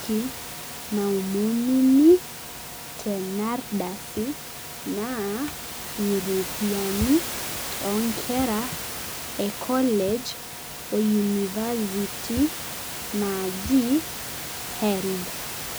naomonuni tenardasi, naa iropiyiani onkera e [cd] college o University naaji HELB.